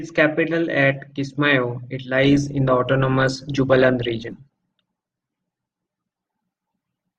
its capital at Kismayo, it lies in the autonomous Jubaland region.